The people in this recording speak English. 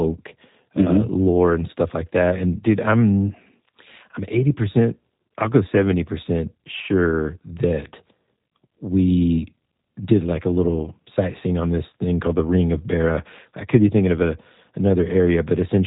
folk uh, mm-hmm. uh, lore and stuff like that. And dude, I'm I'm eighty percent. I'll go seventy percent sure that we did like a little sightseeing on this thing called the Ring of Beara. I could be thinking of a another area, but essentially